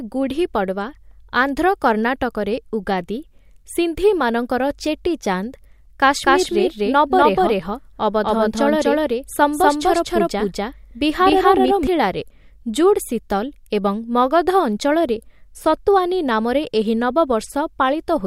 ଗୁଢ଼ି ପଡ଼ୱା, ଆନ୍ଧ୍ର କର୍ଣ୍ଣାଟକରେ ଉଗାଦୀ, ସିନ୍ଧିମାନଙ୍କର ଚେଟିଚାନ୍ଦ, କାଶ୍ମୀରରେ ନବରେହ, ଅବଧ ଅଂଚଳରେ ସଂବତ୍ସର ପୂଜା, ବିହାରର ମିଥିଳାରେ ଜୁଡ୍ ଶୀତଲ୍ ଏବଂ ମଗଧ ଅଂଚଳରେ ସତୁୱାନୀ ନାମରେ ଏହି ନବବର୍ଷ ପାଳିତ